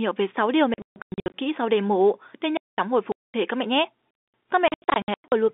hiểu về 6 điều mẹ bầu cần nhớ kỹ sau đẻ mổ để nhanh chóng hồi phục thể các mẹ nhé. Các mẹ hãy tải ngay app Bluecare